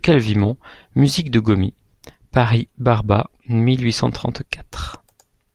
Calvimont, musique de Gomis (Paris, Barba, mille huit cent trente-quatre.